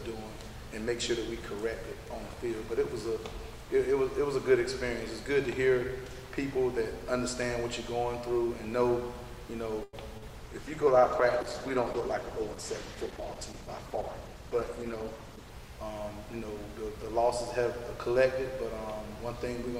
doing, and make sure that we correct it on the field. But it was a it, it, was it was a good experience. It's good to hear people that understand what you're going through and know, you know, if you go to our practice, we don't look like an 0 7 football team by far. But you know, um, you know, the, the, losses have collected. But um, one thing we're